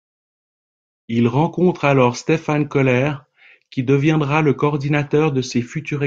Il rencontre alors Stephan Köhler, qui deviendra le coordinateur de ses futures